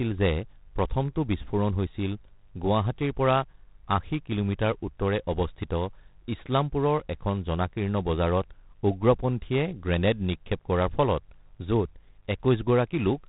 যে, প্ৰথমটো বিস্ফোৰণ হৈছিল গুৱাহাটীৰ পৰা ৮০ কিলোমিটাৰ উত্তৰে অৱস্থিত ইছলামপুৰৰ এখন জনাকীৰ্ণ বজাৰত উগ্ৰপন্থীয়ে গ্ৰেনেড নিক্ষেপ কৰাৰ ফলত, য'ত ২১ গৰাকী লোক